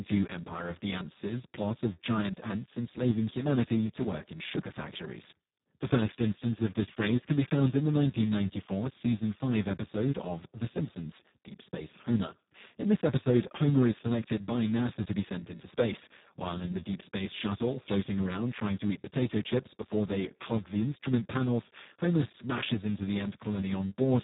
to Empire of the Ants' plot of giant ants enslaving humanity to work in sugar factories. The first instance of this phrase can be found in the 1994 Season 5 episode of The Simpsons Deep Space Homer. In this episode, Homer is selected by NASA to be sent into space, while in the deep space shuttle, floating around trying to eat potato chips before they clog the instrument panels, Homer smashes into the ant colony on board,